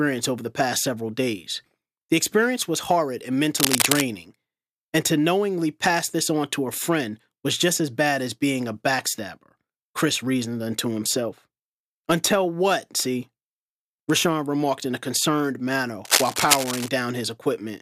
experience over the past several days. The experience was horrid and mentally draining, and to knowingly pass this on to a friend was just as bad as being a backstabber. Chris reasoned unto himself. Until what, see? Rashawn remarked in a concerned manner while powering down his equipment.